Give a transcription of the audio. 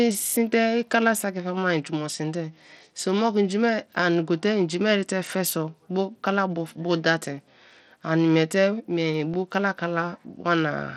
sin te i ka saki fa ba i jumo sin te so moku inji me, an gote inji me erite fe so bo kala bu da te ani miete mie bo kala kala wana